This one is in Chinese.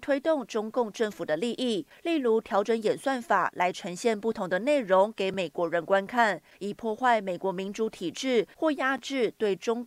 推动中共政府的利益，例如调整演算法来呈现不同的内容给美国人观看，以破坏美国民主体制或压制对中